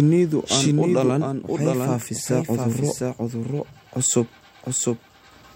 Shinnida aan u dhalan waxay faafisaa cudurro cusub.